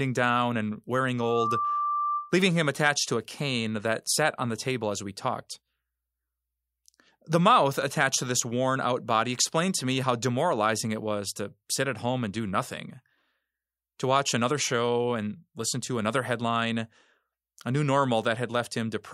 down and wearing old, leaving him attached to a cane that sat on the table as we talked. The mouth attached to this worn out body explained to me how demoralizing it was to sit at home and do nothing, to watch another show and listen to another headline, a new normal that had left him